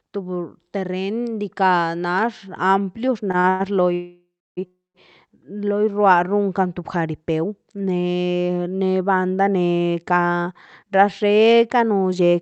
tob terren diikaꞌ ne ax ampliox loi loi ruan ron to jaripeo ne ne banda ne ka bxe ka no sheka